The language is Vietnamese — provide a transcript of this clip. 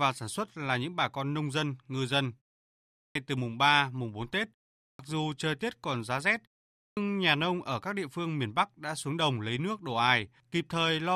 vào sản xuất là những bà con nông dân, ngư dân. Ngay từ mùng 3, mùng 4 Tết, mặc dù trời tiết còn giá rét, nhưng nhà nông ở các địa phương miền Bắc đã xuống đồng lấy nước đổ ải, kịp thời lo